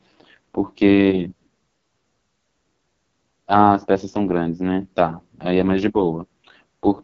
porque ah, as peças são grandes, né? Tá. Aí é mais de boa.